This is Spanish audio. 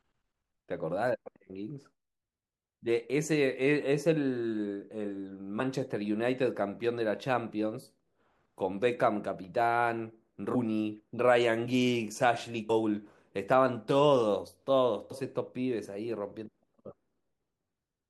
¿Te acordás de Ryan Giggs? De ese, e- es el, el Manchester United campeón de la Champions, con Beckham capitán, Rooney, Ryan Giggs, Ashley Cole, estaban todos, todos, todos estos pibes ahí rompiendo.